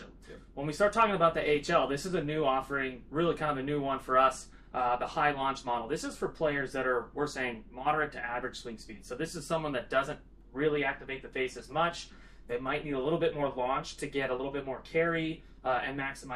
Yep. When we start talking about the HL, this is a new offering, really kind of a new one for us. Uh, the high launch model. This is for players that are we're saying moderate to average swing speed. So this is someone that doesn't really activate the face as much that might need a little bit more launch to get a little bit more carry uh, and maximize